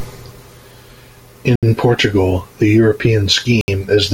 In Portugal, the European scheme is the